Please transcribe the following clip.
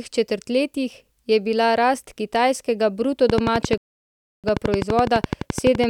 četrtletjih je bila rast kitajskega bruto domačega proizvoda sedemodstotna.